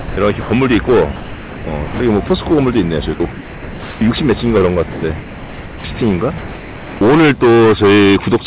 이렇게 건물도 있고, 어, 저기 뭐 포스코 건물도 있네요. 저기 높, 60 몇 층인가 그런 것 같은데, 70층인가? 오늘 또 저희 구독자가